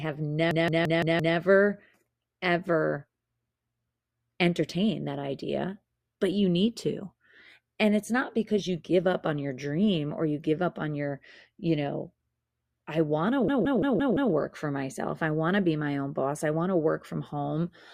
have never, ever entertained that idea, but you need to. And it's not because you give up on your dream or you give up on your, you know, I want to work for myself. I want to be my own boss. I want to work from home.